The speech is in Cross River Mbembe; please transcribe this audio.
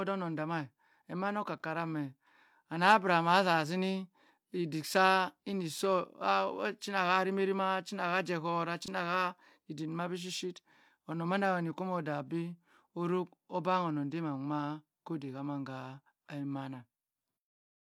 oday onong dama emana oka ka rangh mhe anah bira maa aza zini idik sa ini soh azima ha aje hod achina ha idik maa sai shi onong manden wani comodabi oruk oba onong daamnduma koday sa maan ha emana